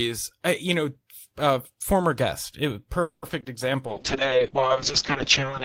I, you know, uh, former guest, it, perfect example. Today, while I was just kind of chilling